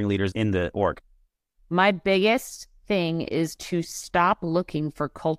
leaders in the org? My biggest thing is to stop looking for culture